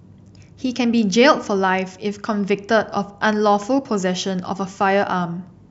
he can be jail for life if convicted of unlawful possession of a firearm